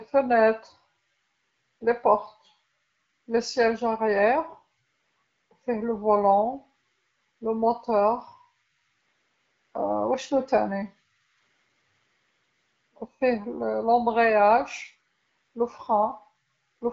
الأبواب، المقاعد الخلفية، عجلة القيادة، المحرك، وشنو تاني وفيه